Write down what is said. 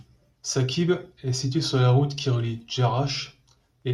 Sakib est situé sur la route qui relie Jerash et